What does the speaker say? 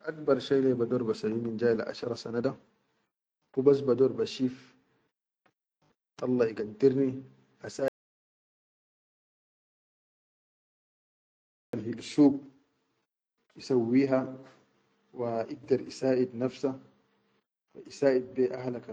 Akbar shai leyi bador basawwi minjay le ashara sana da, hubas bador ba shif Allah igaddir ni a saʼit kan hil suuk isawwiha, wa igdar isaʼid nafsa, wa isaʼid be a hala